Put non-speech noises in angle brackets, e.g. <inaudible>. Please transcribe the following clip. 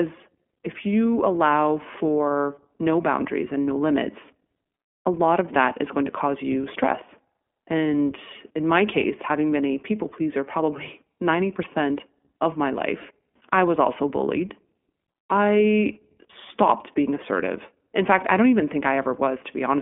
Because if you allow for no boundaries and no limits, a lot of that is going to cause you stress. And in my case, having been a people pleaser probably 90% <laughs> of my life, I was also bullied. I stopped being assertive. In fact, I don't even think I ever was, to be honest